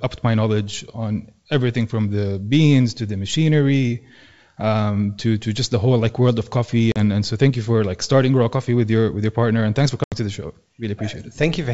upped my knowledge on everything from the beans to the machinery um, to to just the whole like world of coffee and and so thank you for like starting raw coffee with your with your partner and thanks for coming to the show really appreciate it thank you for